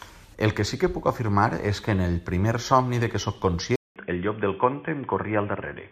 El que sí que puc afirmar és que en el primer somni de què sóc conscient, el llop del conte em corria al darrere.